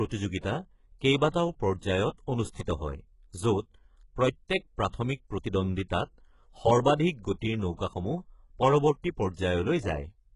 প্ৰতিযোগিতা কেইবাটাও পৰ্যায়ত অনুষ্ঠিত হয়, য’ত প্ৰত্যেক প্ৰাথমিক প্ৰতিদ্বন্দিতাত সৰ্বাধিক গতিৰ নৌকাসমূহ পৰৱৰ্তী পৰ্যায়লৈ যোৱা হয়।